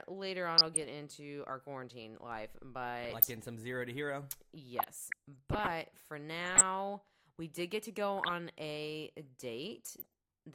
later on I'll get into our quarantine life, but. Like in some zero to hero? Yes. But for now, we did get to go on a date